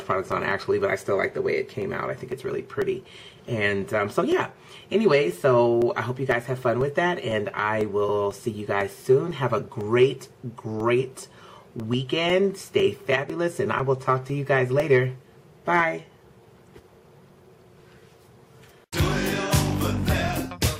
products on actually, but I still like the way it came out. I think it's really pretty. And um, so yeah, anyway, so I hope you guys have fun with that. And I will see you guys soon. Have a great, great weekend. Stay fabulous. And I will talk to you guys later. Bye.